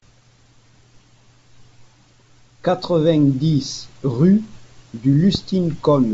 quatre-vingt-dix rue du Lustincone